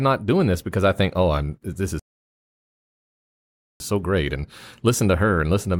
not doing this because I think, oh, I'm, this is so great. And listen to her and listen to